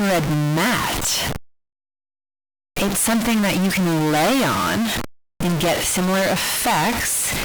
mat. It's something that you can lay on and get similar effects